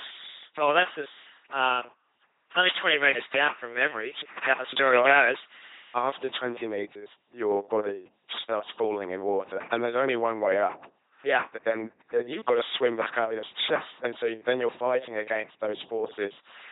as oh that's as um, only 20 meters down from memory, how the story so goes. After 20 meters, your body just starts falling in water, and there's only one way up. Yeah. And uh, you've got to swim back up, and it's just, and so then you're fighting against those forces